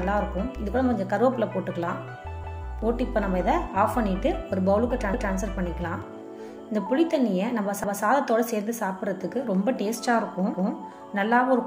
நல்லாயிருக்கும் இது கூட கொஞ்சம் கருவேப்பிலை போட்டுக்கலாம் போட்டு இப்போ நம்ம இதை ஆஃப் பண்ணிவிட்டு ஒரு பவுலுக்கு ட்ரான்ஸ்ஃபர் பண்ணிக்கலாம் இந்த புளி தண்ணியை நம்ம சாதத்தோடு சேர்த்து சாப்பிட்றதுக்கு ரொம்ப டேஸ்ட்டாக இருக்கும் நல்லாவும்